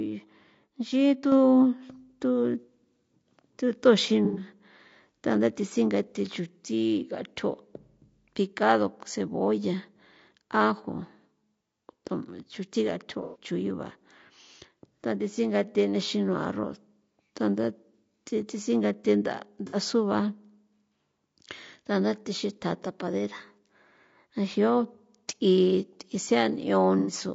xituu tu taxinua ndande thingathe nda yuthi gatho picado cebolla, ajo chuthi gatho chu yu ba ndathe singathi nixin nua arroz ndathi xingathi sua ndathi xingathi tapadera ajio t'i t'i s'a n'io nisu